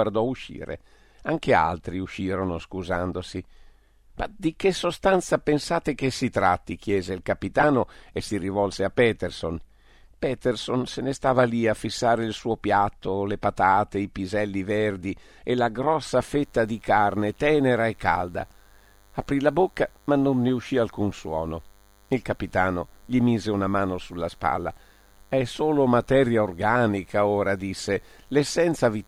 guardò uscire. Anche altri uscirono scusandosi. Ma di che sostanza pensate che si tratti? chiese il capitano e si rivolse a Peterson. Peterson se ne stava lì a fissare il suo piatto, le patate, i piselli verdi e la grossa fetta di carne tenera e calda. Aprì la bocca, ma non ne uscì alcun suono. Il capitano gli mise una mano sulla spalla. È solo materia organica ora, disse. L'essenza